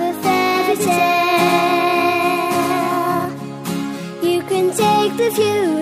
a fairy tale, you can take the